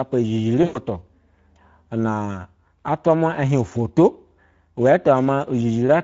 zhiri butu butu, na atwa mua ehic toto ule te wema izhizhin